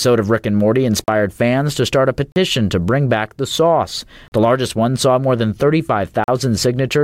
episode of Rick and Morty inspired fans to start a petition to bring back the sauce. The largest one saw more than 35,000 signatures